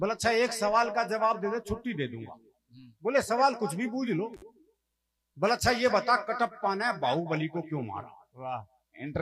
बोले अच्छा एक सवाल का जवाब दे दे छुट्टी दे दूंगा बोले सवाल कुछ भी पूछ लो बोले अच्छा ये बता कटप्पा ने बाहुबली को क्यों मारा वाह